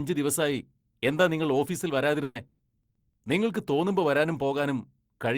അഞ്ച് ദിവസായി എന്താ നിങ്ങൾ ഓഫീസിൽ വരാതിരുന്നെ? നിങ്ങൾക്ക് തോന്നുമ്പോ വരാനും പോകാനും